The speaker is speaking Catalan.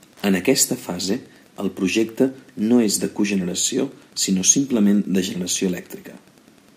En aquesta fase, el Projecte no és de cogeneració, sinó simplement de generació elèctrica.